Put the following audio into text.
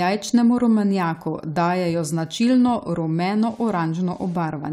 jajčnem rumenjaku dajejo značilno rumenooranžno obarvanje.